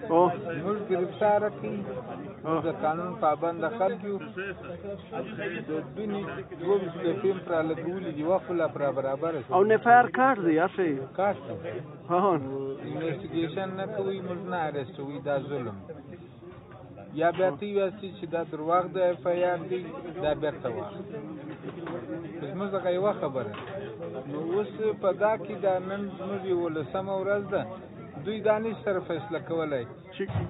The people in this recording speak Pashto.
موږ گرفتار کی د قانون پابند خلک یو د دنیا دوه د فیم پر لګول دی وخت لا پر برابر او نه فایر کارت دی اخی کارت ها انویسټیګیشن نه کوي موږ نه ارست وی دا ظلم یا بیا تی واسي چې دا درواغ د اف ای آر دی دا بیرته واخ زموږ دغه یو خبره نو اوس په دا کې دا نن زموږ یو لسمه ورځ ده دوی دانش سره فیصله کولای